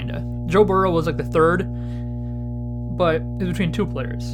kinda. Joe Burrow was like the third, but it was between two players